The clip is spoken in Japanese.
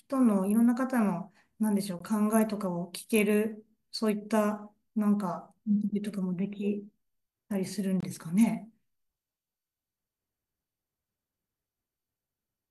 人の、いろんな方の、なんでしょう、考えとかを聞ける、そういった、なんか、インタビューとかもできたりするんですかね。